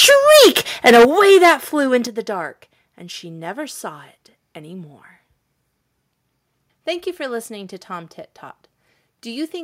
shriek, and away that flew into the dark and she never saw it any more. Thank you for listening to Tom Tit Tot. Do you think